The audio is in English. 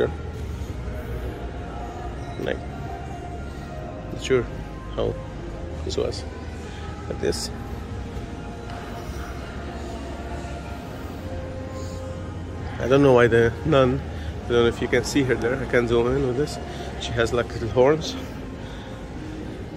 Like sure how this was like this I don't know why the nun I don't know if you can see her there I can zoom in with this she has like little horns